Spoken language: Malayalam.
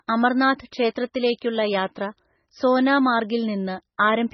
അമർനാഥ് ക്ഷേത്രത്തിലേക്കുള്ള യാത്ര സോനാമാർഗിൽ നിന്ന്